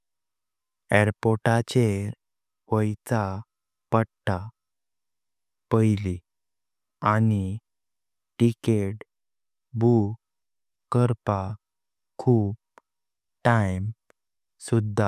एयरपोटाचेर विआइचा पडता पैली आणी टिकीट बुक करपाक खुब टाइम सुधा